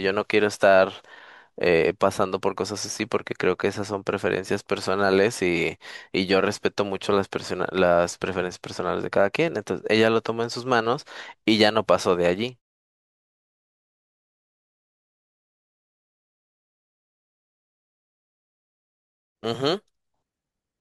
yo no quiero estar eh, pasando por cosas así porque creo que esas son preferencias personales y, y yo respeto mucho las persona- las preferencias personales de cada quien. Entonces, ella lo tomó en sus manos y ya no pasó de allí. Ujú,